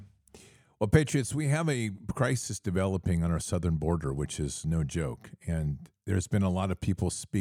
Well, Patriots, we have a crisis developing on our southern border, which is no joke. And there's been a lot of people speaking